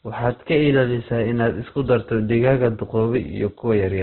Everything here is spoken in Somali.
Waxaad ka ilaalisa inaad isku darto digaaga duqoobay iyo kuwa yaryar.